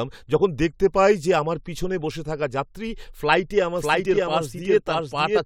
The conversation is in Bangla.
যখন দেখতে পাই যে আমার পিছনে বসে থাকা যাত্রী ফ্লাইটে আমার সিটের পাশ দিয়ে তার পাটা